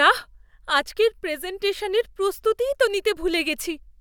যাহ্! আজকের প্রেজেন্টেশানের প্রস্তুতিই তো নিতে ভুলে গেছি!